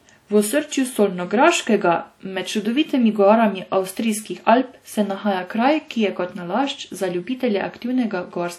V osrčju Solnograškega, med čudovitimi gorami avstrijskih Alp, se nahaja kraj, ki je kot nalašč za ljubitelje aktivnega